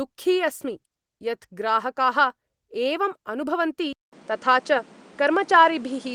दुःखी अस्मि यत् ग्राहकाः एवम् अनुभवन्ति तथा च कर्मचारिभिः सह